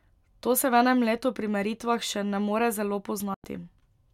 To se v enem letu pri meritvah še ne more zelo poznati.